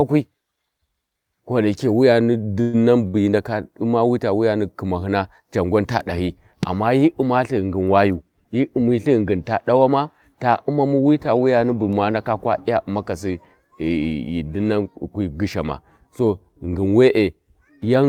ɓakwi fali cin wuyani dui nan bu hi ndaka uma wita wuyani khimahina can gwa ta dahi guna hi umalhi ghinghi wayu hi umithi ghingin ta dawana ta uma'u Wuyan Wani bu ma ndaka kwa iya umakasi ghi dinnan bu wu kwi ghisha ma sa ghingin wee yau